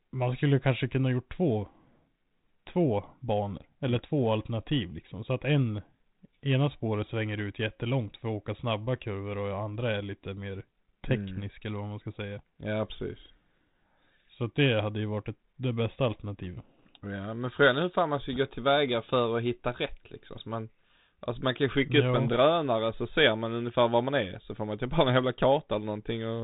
man skulle kanske kunna gjort två, två banor, eller två alternativ liksom. Så att en, ena spåret svänger ut jättelångt för att åka snabba kurvor och andra är lite mer teknisk mm. eller vad man ska säga. Ja, precis. Så att det hade ju varit ett, det bästa alternativet. Ja, men frågan är hur fan man ska gå tillväga för att hitta rätt liksom. Så man, alltså man kan skicka upp ja. en drönare så ser man ungefär var man är. Så får man typ bara en jävla karta eller någonting och